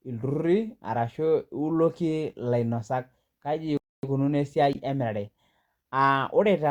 Ore tee